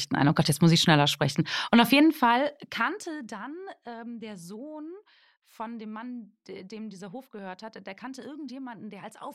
ein. Oh Gott, jetzt muss ich schneller sprechen. Und auf jeden Fall kannte dann ähm, der Sohn von dem Mann, dem dieser Hof gehört hat, der kannte irgendjemanden, der als